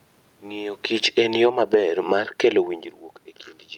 Ng'iyo kich en yo maber mar kelo winjruok e kind ji.